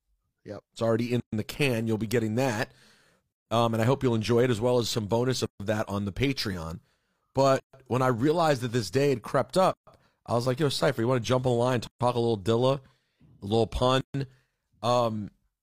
Yep. It's already in the can. You'll be getting that. Um, and I hope you'll enjoy it as well as some bonus of that on the Patreon. But when I realized that this day had crept up, I was like, yo, Cipha, you want to jump on the line, talk a little Dilla, a little pun? Um,